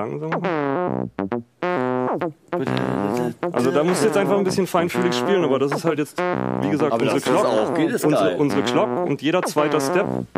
langsamer machen. Also da musst du jetzt einfach ein bisschen feinfühlig spielen, aber das ist halt jetzt, wie gesagt, aber unsere Clock. Auch, unsere, unsere, Clock und jeder zweite Step